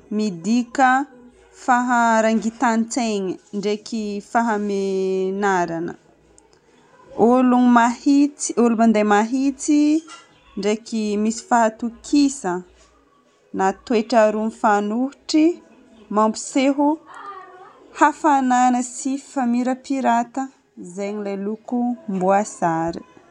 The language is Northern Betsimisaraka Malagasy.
midika faharangitan-tsaigny, ndraiky fahamenaragna. Olo mahitsy- olo mandeha mahitsy ndraiky misy fahatokisa na toetra roa mifanohitry mampiseho hafagnana sy famirapirata. Zegny ilay lokom-boasary.